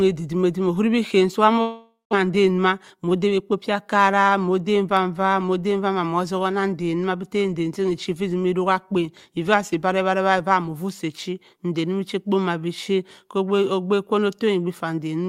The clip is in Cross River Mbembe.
oda-dimmi adimma owuri be iyam sa mo ma nnden wa, moh dawi ekpo paa akara bu moda va-va moda va va m’otzan nanng nndan da nndan ting ochi ova ezima ruhyi akpen eve se e bett ewatt-rewatt, eve mo vu pee m’chi nnden o’chi-akpo ba bipuyit kk obebu so otton e di